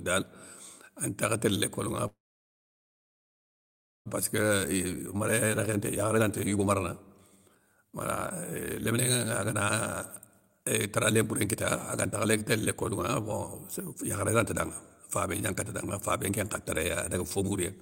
dal, antakha télé lécolé ŋa passkeu iyeuu méré rékhé ntéy, yakharé ranta yigo marana wala. Léminé agana tara lémbouré nkita agantakha linki télé lécole ŋa bon sa yakharé ranta danŋa, fabé gnan nkata danŋa fabé nkén nkha téré adaga fo mouriya